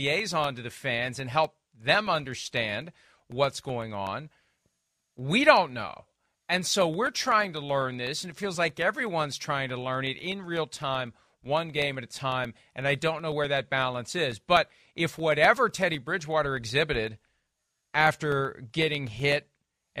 liaison to the fans and help them understand what's going on, we don't know. And so we're trying to learn this, and it feels like everyone's trying to learn it in real time one game at a time. And I don't know where that balance is. But if whatever Teddy Bridgewater exhibited after getting hit and